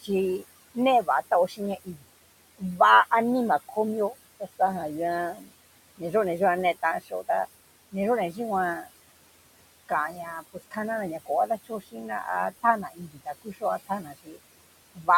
chí ne va tao xín ñaivii, va anima konio ta xa jan nguan, niyo niyikan ne tan xió, ta niyo ni yikoan kan ña pus kanana na ko kadachó kin ná ha tana iin ditá kuchio atana chí, va